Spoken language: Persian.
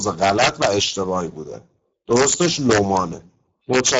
غلط و اشتباهی بوده درستش لومانه